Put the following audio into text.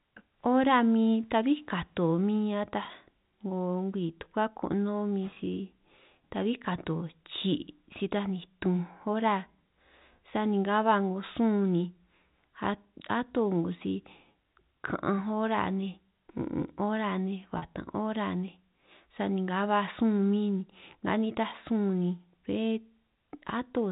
Ora min ta'bí kato min ataj 'ngo ngwii tukuá konoo min si ta'bí kato chi' si taj ni tunj ora, sani nga ba 'ngo sun ató 'ngo si ka'anj ora nej un'un' ora nej batan' ora nej sani nga ba sun min nga nitaj sun ni bé ato